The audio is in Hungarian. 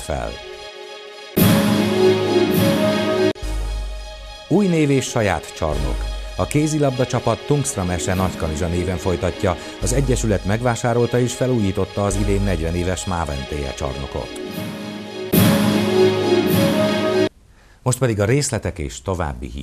fel. Új név és saját csarnok. A kézilabda csapat Tungstra Mese Nagykanizsa néven folytatja, az Egyesület megvásárolta és felújította az idén 40 éves Máventéje csarnokot. Most pedig a részletek és további